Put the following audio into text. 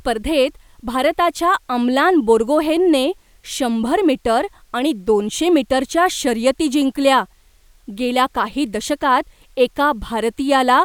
स्पर्धेत भारताच्या अमलान बोर्गोहेनने शंभर मीटर आणि दोनशे मीटरच्या शर्यती जिंकल्या. गेल्या काही दशकांत एका भारतीयाला